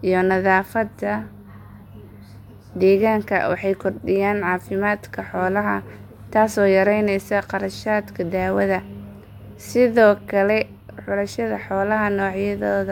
iyo nadaafadda deegaanka waxay kordhiyaan caafimaadka xoolaha taasoo yareynaysa kharashaadka daawada. Sidoo kale, xulashada xoolaha noocyadooda